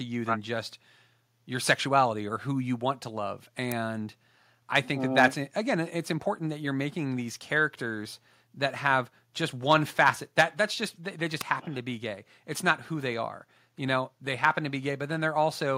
you than just your sexuality or who you want to love. And I think that mm-hmm. that's again, it's important that you're making these characters that have just one facet. That that's just they just happen to be gay. It's not who they are you know they happen to be gay but then they're also